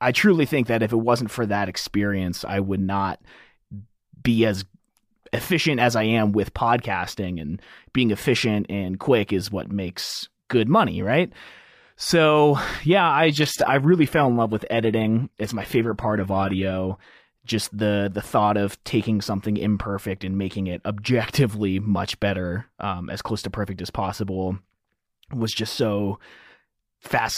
I truly think that if it wasn't for that experience, I would not be as efficient as I am with podcasting. And being efficient and quick is what makes good money, right? So, yeah, I just I really fell in love with editing. It's my favorite part of audio. Just the the thought of taking something imperfect and making it objectively much better, um, as close to perfect as possible, was just so fascinating